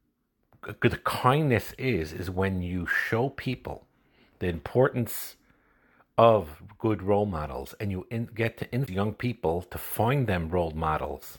the kindness is is when you show people the importance of good role models, and you in, get to influence young people to find them role models,